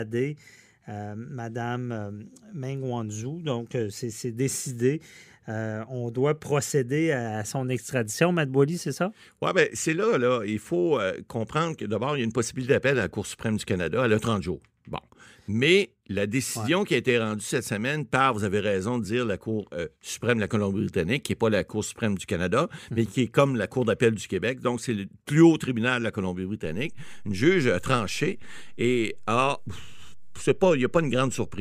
Madame Meng Wanzhou. Donc, c'est décidé. Euh, on doit procéder à son extradition. Matt Boily, c'est ça? Oui, bien, c'est là, là. Il faut euh, comprendre que d'abord, il y a une possibilité d'appel à la Cour suprême du Canada. à a 30 jours. Bon. Mais la décision qui a été rendue cette semaine par, vous avez raison de dire, la Cour euh, suprême de la Colombie-Britannique, qui n'est pas la Cour suprême du Canada, mm. mais qui est comme la Cour d'appel du Québec. Donc, c'est le plus haut tribunal de la Colombie-Britannique. Une juge a tranché et a pas, il n'y a pas une grande surprise.